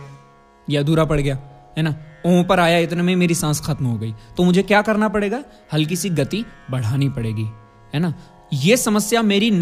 ये अधूरा पड़ गया है ना ओं पर आया इतने में मेरी सांस खत्म हो गई तो मुझे क्या करना पड़ेगा हल्की सी गति बढ़ानी पड़ेगी है ना ये समस्या मेरी